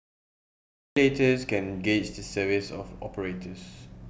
regulators can gauge the service of operators